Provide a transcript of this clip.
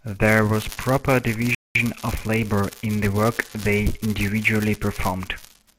There was proper division of labor in the work they individually performed.